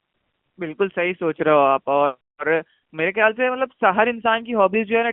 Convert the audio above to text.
बिल्कुल सही सोच रहे हो आप और, और मेरे ख्याल से मतलब स- हर इंसान की हॉबीज जो है ना